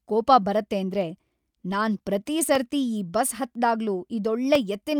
ಕೋಪ ಬರತ್ತೇಂದ್ರೆ! ನಾನ್ ಪ್ರತಿ ಸರ್ತಿ ಈ ಬಸ್ ಹತ್ದಾಗ್ಲೂ ಇದೊಳ್ಳೆ